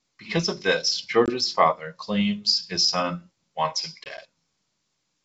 Because of this, Georg's father claims his son wants him dead.